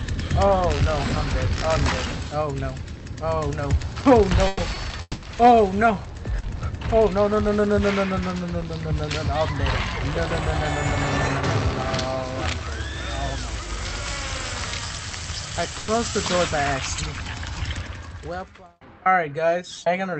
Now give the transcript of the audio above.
I closed the door by accident. Well, alright guys, back on our